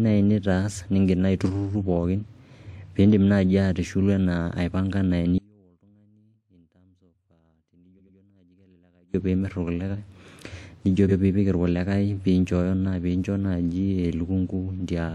nai nitaas naiturhurhu pookin piin'dim nai aipanga enaa eniyieu kulikai nijo pipik ilkulikai piincho naji elukungu ndio